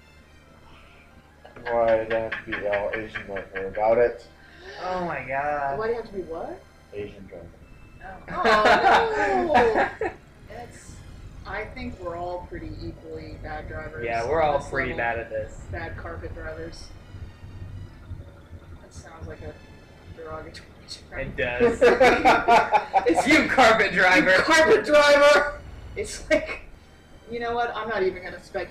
why they have to be all Asian American about it. Oh my god. Why do you have to be what? Asian driver. Oh. oh no. That's. I think we're all pretty equally bad drivers. Yeah, we're all pretty level. bad at this. Bad carpet drivers. That sounds like a derogatory term. It does. it's you, carpet driver. You carpet driver. It's like, you know what? I'm not even gonna speculate